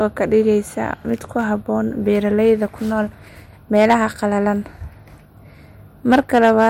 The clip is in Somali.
oo ka dhigaysa mid ku habboon beeraleyda ku nool meelaha qalalan. Marka labaad